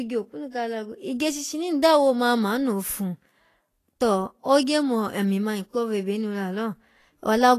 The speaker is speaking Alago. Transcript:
wigye okunu ka alago, igye shishini ndo ya wo ma amo ano fu, to ogye mami ma nkpo vebe nu lalo alago